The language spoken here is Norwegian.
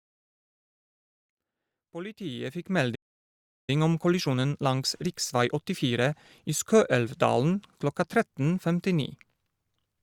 Politiet fikk melding om kollisjonen langs riksvei 84 i Skøelvdalen klokka 13.59.